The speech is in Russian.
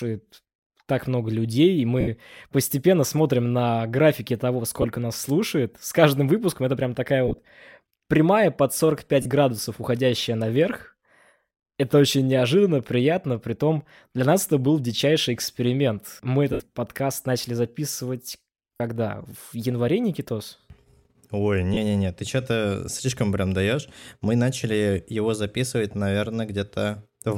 так много людей, и мы постепенно смотрим на графики того, сколько нас слушает. С каждым выпуском это прям такая вот прямая под 45 градусов, уходящая наверх. Это очень неожиданно, приятно, при том для нас это был дичайший эксперимент. Мы этот подкаст начали записывать когда? В январе, Никитос? Ой, не-не-не, ты что-то слишком прям даешь. Мы начали его записывать, наверное, где-то в